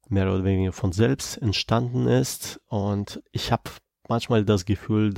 mehr oder weniger von selbst entstanden ist. Und ich habe manchmal das Gefühl,